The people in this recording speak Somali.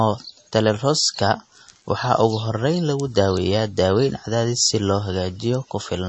Lipodermatosclerosiska waxaa ugu horrayn lagu daweeyaa daawayn cadaadis si loo hagaajiyo ku